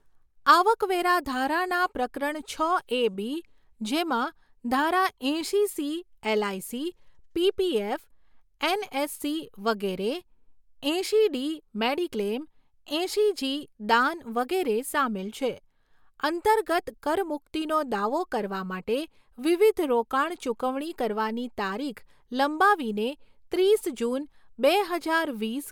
આવકવેરા ધારાના પ્રકરણ છ એ બી, જેમાં ધારા એંશી સી એલઆઈસી, પીપીએફ, એનએસસી વગેરે, એંશી ડી મેડિક્લેમ, એંશી જી દાન વગેરે સામેલ છે, અંતર્ગત કરમુક્તિનો દાવો કરવા માટે વિવિધ રોકાણ ચૂકવણી કરવાની તારીખ લંબાવીને ત્રીસ જૂન, બે હજાર વીસ